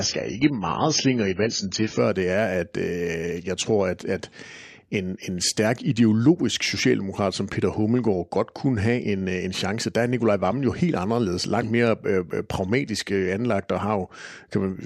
skal ikke meget slinger i valsen til, før det er, at øh, jeg tror, at, at en, en stærk ideologisk socialdemokrat, som Peter Hummelgaard godt kunne have en, øh, en chance. Der er Nikolaj Vammen jo helt anderledes, langt mere øh, øh pragmatisk øh, anlagt, og har jo, kan man